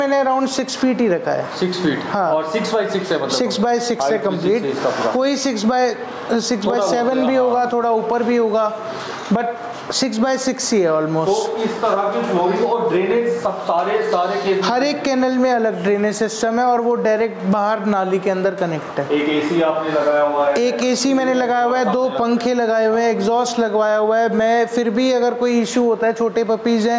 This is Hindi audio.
मैंने अराउंड सिक्स फीट ही रखा है सिक्स फीट हाँ और सिक्स बाई सिक्स है मतलब सिक्स बाई सिक्स है कंप्लीट कोई six by six by seven भी होगा हाँ। थोड़ा ऊपर भी होगा बट सिक्स बाय सिक्स ही है ऑलमोस्ट तो इस तरह की फ्लोरिंग और ड्रेनेज सब सारे सारे के हर एक कैनल में अलग ड्रेनेज सिस्टम है और वो डायरेक्ट बाहर नाली के अंदर कनेक्ट है एक एसी आपने लगाया हुआ है एक एसी मैंने लगाया हुआ है दो पंखे लगाए हुए हैं एग्जॉस्ट लगवाया हुआ है मैं फिर भी अगर कोई इशू होता है छोटे पपीज़ हैं